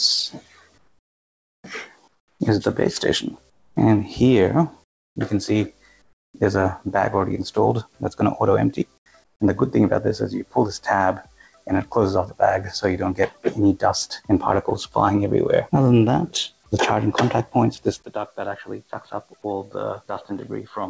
This is the base station. And here you can see there's a bag already installed that's going to auto empty. And the good thing about this is you pull this tab and it closes off the bag so you don't get any dust and particles flying everywhere. Other than that, the charging contact points. This is the duct that actually sucks up all the dust and debris from